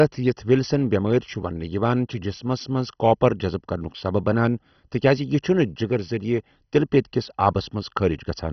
یتھ وِلسن بیمٲرۍ چھُ وننہٕ یِوان چھِ جسمس منٛز کاپر جَزٕب کرنُک سبب بَنان، تِکیازِ یہِ چھُنہٕ جگرٕ ذریعہٕ تِلہٕ پیٚتیکس آبس منٛز خٲرج گژھان۔